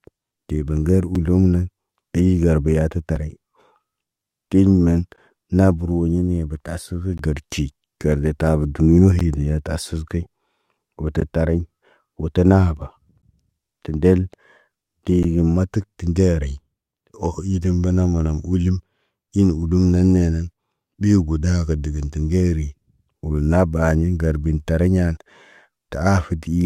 Tebe ŋgər udumne, eeyi gar beyati taray. Tiɲ nan, nabəro ɲi ne batan asərə gət ci. Kale tabo duuni ohi de ya tə asəskiɲ. Woto tariɲ, woto naaba, tindel, tii ge matak ti ŋgeere. Ok hidən banama naŋg uulim, in udum nan nenan, ɓi guda ka deben ti ŋgeri, wo laba ni ŋgarbin tariŋga. Ta aafe diyidi